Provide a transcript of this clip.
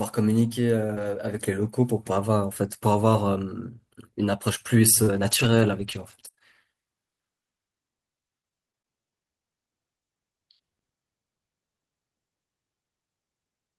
communiquer euh, avec les locaux, pour pouvoir avoir en fait pour avoir euh, une approche plus euh, naturelle avec eux en fait.